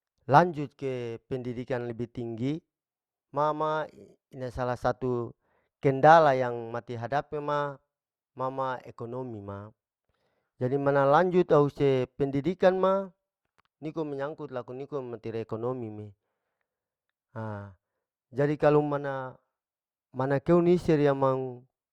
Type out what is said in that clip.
lanjut ke pendidikan lebih tinggi, ma ma ina salah satu kendala yang mate hadapi ma ma ma ekonomi ma, jadi mana lanjut ha huse pendidikan ma nikom menyangkut laku nikom materi ekonomi me, jadi kalu mana, mana keu nise riya mau